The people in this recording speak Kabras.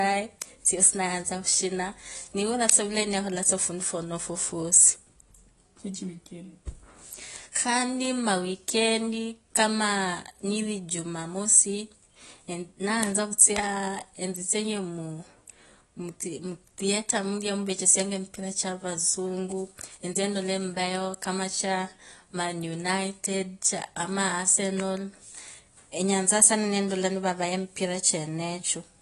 𝖼𝗁𝗂𝗆𝖺𝗆𝗈𝗌𝗂 𝗇𝖽𝖺𝗒𝖺𝗍𝗌𝖺 𝗄𝗁𝗎𝗍𝗌𝖺𝖺𝖺 𝖺𝗍𝗌𝗂𝗍𝗌𝖾𝖼𝗁𝖾 𝗆𝗎𝗍𝗁𝗂𝖾𝗍𝖺 𝗆𝗎𝗅𝗂𝗈 𝗆𝗐𝖺𝗏𝖾𝖼𝗁𝖾𝗌𝗂𝖺𝗇𝗀𝖺 𝗆𝗂𝗉𝗂𝗋𝖺 𝖼𝗁𝖺 𝗏𝖺𝗓𝗎𝗇𝗀𝗎 𝗄𝖺𝗆𝖺𝖺 𝗆𝖺𝗇𝗎𝗇𝗂𝗍𝖾𝖽 𝖺𝗆𝖺 𝖺𝗋𝗌𝖺𝗇𝖺𝗅 𝖾𝗒𝖺𝗍𝗌𝖺𝗇𝗒𝖺 𝗌𝖺𝗇𝖺 𝗇𝖾𝗇𝖽𝗈𝗅𝖺 𝗇𝗂𝗏𝖺𝗏𝖺𝗒𝖺 𝗆𝗂𝗉𝗂𝗋𝖺 𝖼𝗁𝖾𝗇𝖾𝖼𝗁𝗈.